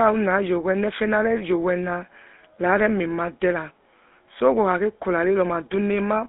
runayowena efenanejowena nare memadera so owo khakhe korarero madu nema